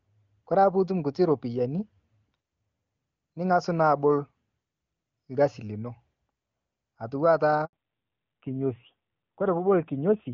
kore ake piitum nkuti ropiyiani ning'asu naa abol lgasi lino, atuwa taa kinyosi kore puubol kinyosi